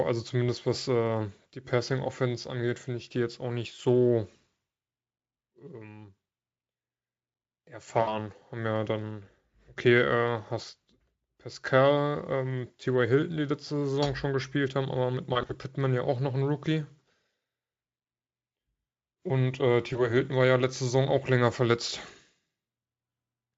also zumindest was äh, die Passing Offense angeht, finde ich die jetzt auch nicht so ähm, erfahren. Haben ja dann, okay, äh, hast Pascal, ähm, T.Y. Hilton, die letzte Saison schon gespielt haben, aber mit Michael Pittman ja auch noch ein Rookie. Und äh, T.Y. Hilton war ja letzte Saison auch länger verletzt.